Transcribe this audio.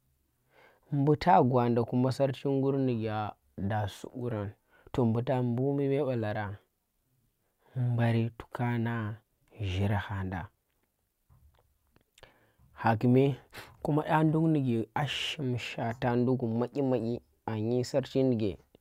mbu ta gwanda kuma sharchi di ke a da sukurang, to bu ta mbu shi balarang bari. jireh handa hakume kuma yang dung nike a shim shwata nduk mandi mandi, a ngi sarchi ndike